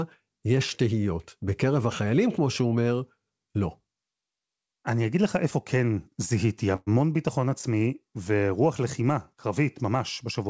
יש תהיות, בקרב החיילים, כמו שהוא אומר, לא. אני אגיד לך איפה כן זיהיתי המון ביטחון עצמי ורוח לחימה קרבית ממש בשבועות